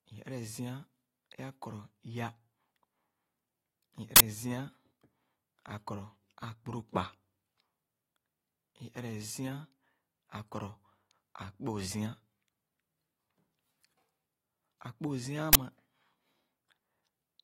I-ere zia ẽ akɔrɔ yã. I-ẽrẽ zia akɔrɔ akpurukpã. I-ẽrẽ zia akɔrɔ akpozia. Akpozia ãmã,